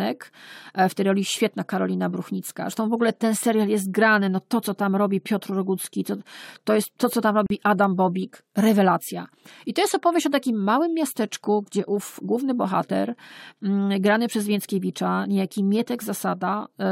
Synek, e, w tej roli świetna Karolina Bruchnicka. Zresztą w ogóle ten serial jest grany, no to co tam robi Piotr Rogucki, to, to jest to co tam robi Adam Bobik, rewelacja. I to jest opowieść o takim małym miasteczku, gdzie ów główny bohater, mm, grany przez Więckiewicza, niejaki Mietek Zasada,